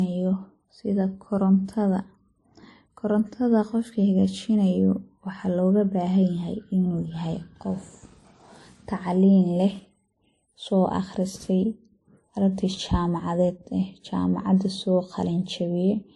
sida korontada, korontada qofka hegaajinayo waxaa looga bahanyahay inuu yahay qof tacliin leh, soo akhristay, arday jaamacadeed eh jaamacada soo qalinjibiyay